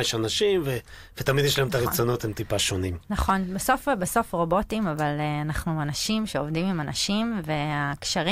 יש אנשים, ו, ותמיד יש להם נכון. את הרצונות, הם טיפה שונים. נכון, בסוף בסוף רובוטים, אבל uh, אנחנו אנשים שעובדים עם אנשים, והקשרים